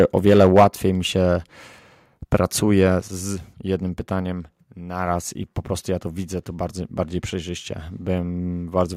o wiele łatwiej mi się pracuje z jednym pytaniem naraz i po prostu ja to widzę to bardzo, bardziej przejrzyście. Bym, bardzo